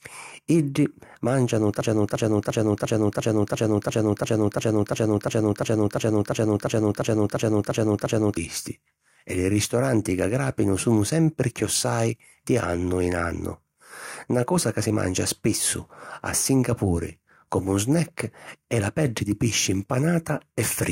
Iddi màncianu tantu turisti e li ristoranti ca gràpinu sunnu sempri chiossai di annu in annu. Na cosa ca si mancia spissu a Singapuri, comu snack, è la peddi di pisci mpanata e